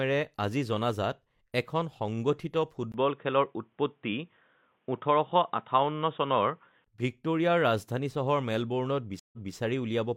নামেৰে আজি জনাজাত এখন সংগঠিত ফুটবল খেলৰ উৎপত্তি ১৮৫৮ চনৰ ভিক্টোৰিয়াৰ ৰাজধানী চহৰ মেলবৰ্ণত বিচাৰি উলিয়াব